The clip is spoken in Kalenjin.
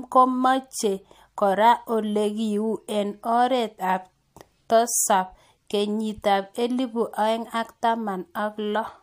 kitamakomeje kora olekiu eng arawet ab tosab kenyit elipunaeng ak taman ak lo.